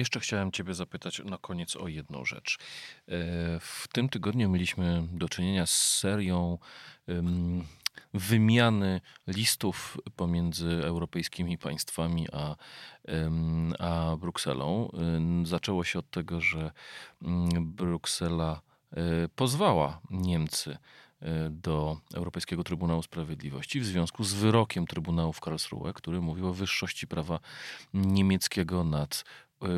jeszcze chciałem Ciebie zapytać na koniec o jedną rzecz. E, w tym tygodniu mieliśmy do czynienia z serią wymiany listów pomiędzy europejskimi państwami a, a Brukselą. E, zaczęło się od tego, że mm, Bruksela pozwała Niemcy do Europejskiego Trybunału Sprawiedliwości w związku z wyrokiem Trybunału w Karlsruhe, który mówił o wyższości prawa niemieckiego nad e,